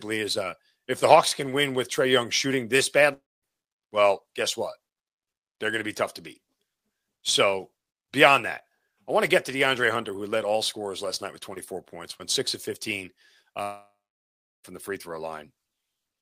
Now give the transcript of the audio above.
simply is, uh, if the Hawks can win with Trae Young shooting this badly, well, guess what? They're going to be tough to beat. So, beyond that, I want to get to DeAndre Hunter, who led all scorers last night with 24 points, went six of 15, from the free throw line.